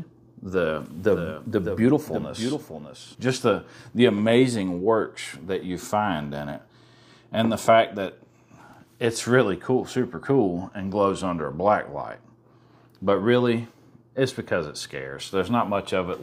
the the the beautifulness, just the the amazing works that you find in it, and the fact that it's really cool, super cool, and glows under a black light. But really, it's because it's scarce. There's not much of it